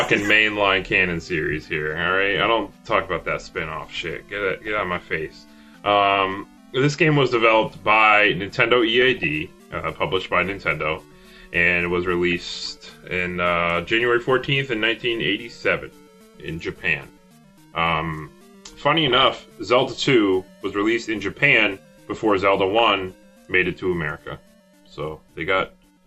fucking mainline canon series here, all right? I don't talk about that spinoff shit. Get it, get out of my face. Um, this game was developed by Nintendo EAD uh, published by Nintendo, and was released in uh, January 14th in 1987 in Japan. Um, funny enough, Zelda 2 was released in Japan before Zelda 1 made it to America. So they got